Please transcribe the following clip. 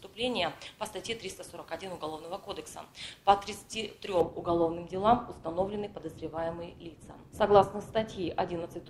преступление по статье 341 Уголовного кодекса. По 33 уголовным делам установлены подозреваемые лица. Согласно статье 11.3